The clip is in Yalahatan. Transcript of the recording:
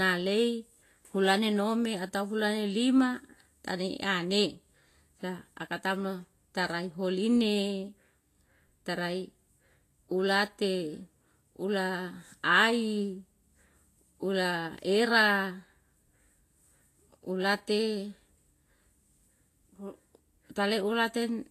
na lei hulane nome atau hulane lima tane ane na akatama tarai holine tarai hulate hula ai hula era hulate tale ulaten